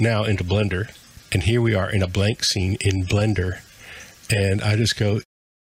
now into Blender. And here we are in a blank scene in Blender. And I just go